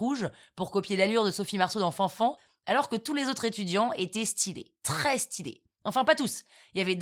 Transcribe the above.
rouge pour copier l'allure de Sophie Marceau dans Fanfan, alors que tous les autres étudiants étaient stylés, très stylés. Enfin pas tous. Il y avait